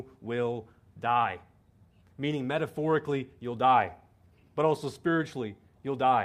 will die. Meaning, metaphorically, you'll die, but also spiritually, you'll die.